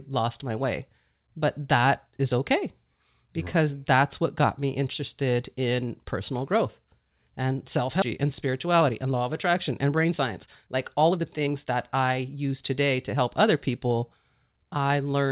lost my way but that is okay because that's what got me interested in personal growth and self-help energy and spirituality and law of attraction and brain science like all of the things that i use today to help other people i learned